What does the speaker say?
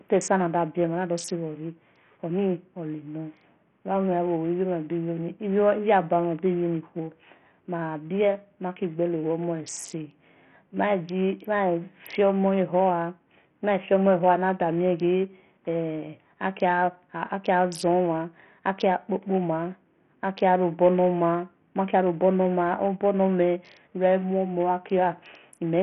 Ole sun na da bie mhen mena de sibho re oni olenor wa hue an ibiaba mhe bie ni khuo ma gha bie ma ki gbelo gho mo ese maki ma ifo mo-eloa nada mio ghe el aki gha zowan aki ghe kpo kpo ma aki lor ma obo nore me̠ romuomen aki yor ghe me